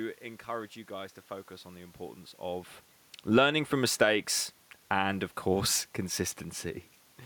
encourage you guys to focus on the importance of learning from mistakes, and of course, consistency.